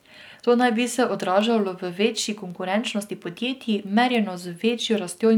To naj bi se odražalo v večji konkurenčnosti podjetij, merjeno z večjo rastjo